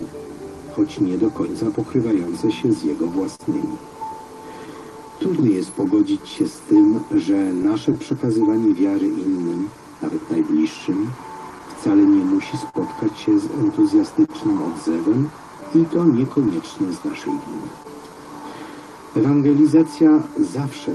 choć nie do końca pokrywające się z jego własnymi. Trudno jest pogodzić się z tym, że nasze przekazywanie wiary innym, nawet najbliższym, wcale nie musi spotkać się z entuzjastycznym odzewem i to niekoniecznie z naszej winy. Ewangelizacja zawsze